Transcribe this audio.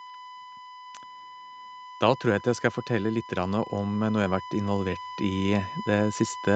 Da tror jeg at jeg skal fortelle lite grann om noe jeg har vært involvert i det siste